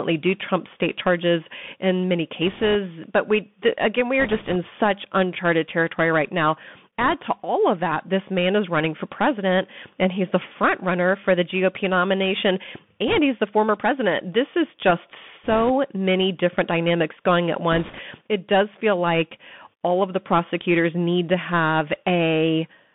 do trump state charges in many cases. But we, th- again, we are just in such uncharted territory right now. Add to all of that, this man is running for president and he's the front runner for the GOP nomination and he's the former president. This is just so many different dynamics going at once. It does feel like all of the prosecutors need to have a